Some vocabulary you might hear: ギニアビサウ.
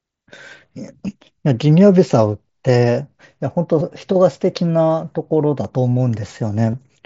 いやギニアビサウって、いや、本当人が素敵なところだと思うんですよね。